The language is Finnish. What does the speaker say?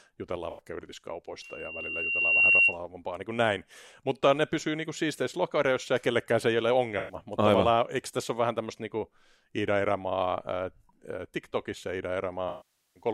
jutellaan vaikka yrityskaupoista ja välillä jutellaan vähän rafalaavampaa, niin kuin näin. Mutta ne pysyy niin kuin siisteissä lokareissa ja kellekään se ei ole ongelma. Mutta Aivan. tavallaan, eikö tässä ole vähän tämmöistä niin kuin Iida Erämaa, äh, äh, TikTokissa Iida Erämaa